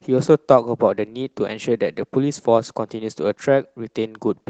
he also talked about the need to ensure that the police force continues to attract retain good